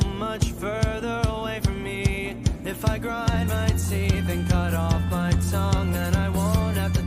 much further away from me If I grind my teeth